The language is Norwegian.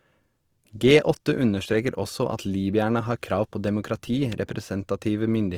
G8 understreker også at libyerne har krav på demokrati, representative